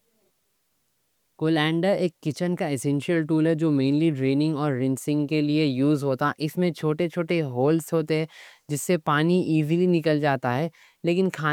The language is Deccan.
کولینڈر ایک کچن کا ایسنشل ٹول ہے جو مینلی ڈریننگ اور رنسنگ کے لیے یوز ہوتا۔ اس میں چھوٹے چھوٹے ہولز ہوتے، جس سے پانی ایزی نکل جاتا، لیکن کھانا